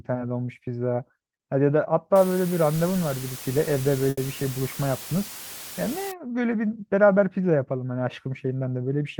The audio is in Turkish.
bir tane donmuş pizza. Hadi ya da hatta böyle bir randevun var birisiyle evde böyle bir şey buluşma yaptınız. Yani böyle bir beraber pizza yapalım hani aşkım şeyinden de böyle bir şey